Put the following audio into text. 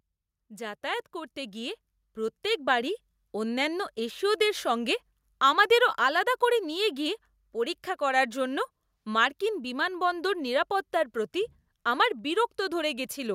যাতায়াত করতে গিয়ে প্রত্যেক বারই অন্যান্য এশীয়দের সঙ্গে আমাদেরও আলাদা করে নিয়ে গিয়ে পরীক্ষা করার জন্য মার্কিন বিমানবন্দর নিরাপত্তার প্রতি আমার বিরক্ত ধরে গেছিল।